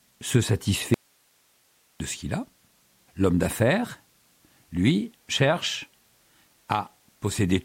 se satisfait de ce qu'il a. L'homme d'affaires, lui, cherche posséder